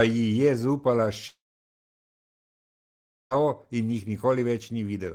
ji je zaupala še vezavo in jih nikoli več ni videla.